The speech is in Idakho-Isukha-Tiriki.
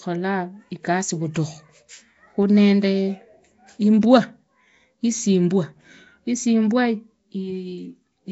natsikholaaa ekasi vutukhuu, khunende impwaa isipwaa, isipwaa iii-